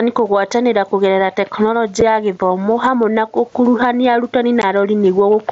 kũgwatanĩra kũgerera Tekinoronjĩ ya Gĩthomo hamwe na gũkuruhania arutani na arori nĩguo